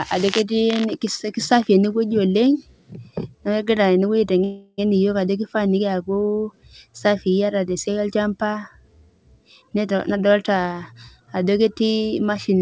Ajo kisapuk ene wueji oleng neeku kegira ene wuaji aiteng'ena iyiok Ajo keifaa nikiaku safi ataa tee siai olchamba nadolita ajo ketii mashini